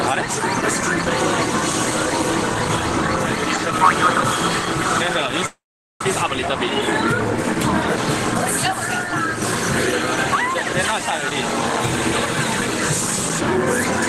it up a little bit. now it's already.